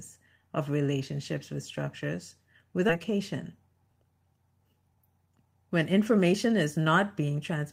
of relationships with structures without communication. When information is not being transmitted